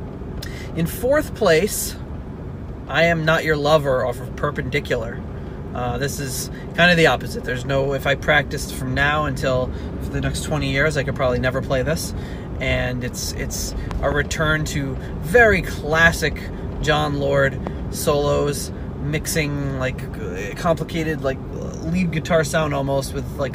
In fourth place, I Am Not Your Lover off of Perpendicular. Uh, this is kind of the opposite. There's no, if I practiced from now until for the next 20 years, I could probably never play this. And it's, it's a return to very classic Jon Lord solos mixing like complicated like lead guitar sound almost with like